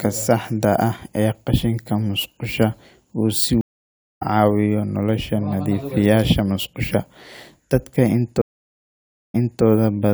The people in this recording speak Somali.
saxda ah ee qashinka musqusha uu si caawiyo nolosha nadiifiyeyaasha musqusha? Dadka intooda